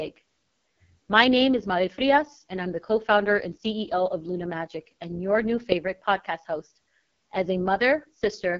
big. My name is Mabel Frías, and I'm the co founder and CEO of Luna Magic and your new favorite podcast host. As a mother, sister,